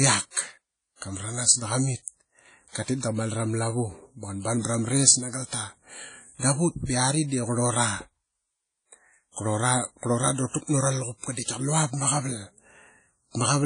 qak kamaranga da kamit. Katit da qa mali rama lavu ba ban pra mares nagalta. Dap utba yari dii qurlura, kurlura da ura takmat na ura laquka lua vama qaval